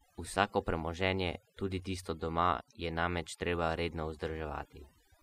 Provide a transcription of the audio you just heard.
Vsako premoženje, tudi tisto doma, je namreč treba redno vzdrževati.